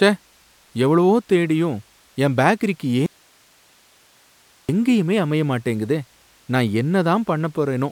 ச்சே! எவ்ளோ தேடியும் என் பேக்கரிக்கு எங்கேயுமே அமைய மாட்டேங்குதே, நான் என்ன தான் பண்ணப் போறேனோ!